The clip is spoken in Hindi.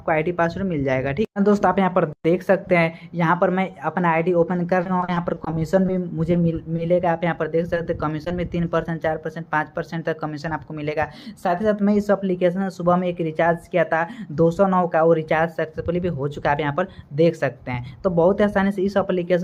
आईडी पासवर्ड मिल जाएगा ठीक है दोस्तों आप यहाँ पर देख सकते हैं यहाँ पर मैं अपना आईडी ओपन कर रहा हूँ यहाँ पर कमीशन भी मुझे मिल, मिलेगा आप यहाँ पर देख सकते हैं कमीशन भी तीन परसेंट चार परसेंट पाँच परसेंट तक कमीशन आपको मिलेगा साथ ही साथ मैं इस अप्लीकेशन सुबह में एक रिचार्ज किया था दो सौ नौ का वो रिचार्ज सक्सेसफुली भी हो चुका है आप यहाँ पर देख सकते हैं तो बहुत आसानी से इस अप्लीकेशन